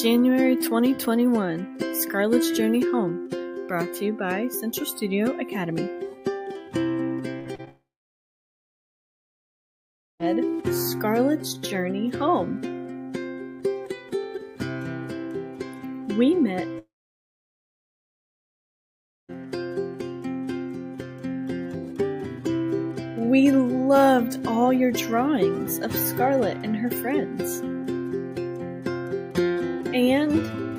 January 2021 Scarlett's Journey Home, brought to you by Central Studio Academy. read Scarlett's Journey Home. We met We loved all your drawings of Scarlett and her friends and